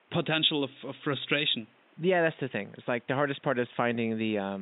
potential of, of frustration. Yeah, that's the thing. It's like the hardest part is finding the um